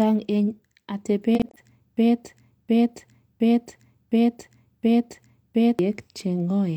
en atebtab cheng'oen